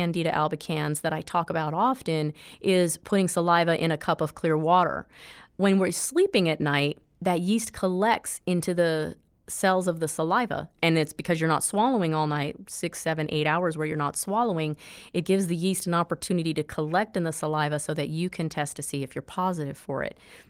Candida albicans that I talk about often is putting saliva in a cup of clear water. When we're sleeping at night, that yeast collects into the cells of the saliva. And it's because you're not swallowing all night, six, seven, eight hours where you're not swallowing, it gives the yeast an opportunity to collect in the saliva so that you can test to see if you're positive for it.